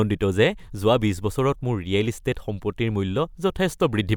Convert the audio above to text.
আনন্দিত যে যোৱা বিচ বছৰত মোৰ ৰিয়েল ইষ্টেট সম্পত্তিৰ মূল্য যথেষ্ট বৃদ্ধি